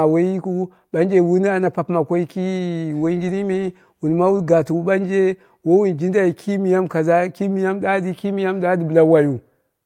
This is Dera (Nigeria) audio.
woi yikiu ɓanje wuni ana papima koi ki woiyingini me wuni ma wu gatiwu ɓanje woi wun jindai ki miyam kaza ki miyam ɗa ɗiki miya mɨ ɗa diu bɨla wu waiyu,